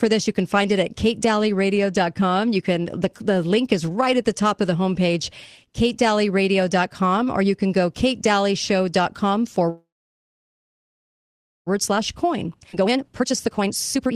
for this. You can find it at katedalleyradio.com. You can the, the link is right at the top of the homepage, katedalleyradio.com, or you can go katedalleyshow.com forward slash coin. go in, purchase the coin, super